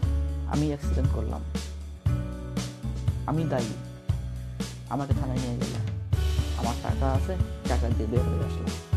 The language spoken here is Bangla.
আমি অ্যাক্সিডেন্ট করলাম আমি দায়ী আমাকে থানায় নিয়ে গেল আমার টাকা আছে টাকা দিয়ে বের হয়ে আসলাম